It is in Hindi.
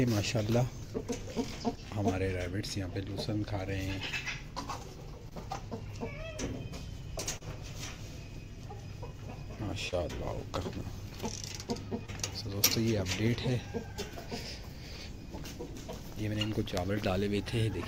माशाल्लाह हमारे रैबिट्स यहाँ पे लूसन खा रहे हैं माशा सो दोस्तों ये अपडेट है ये मैंने इनको चावल डाले हुए थे देखें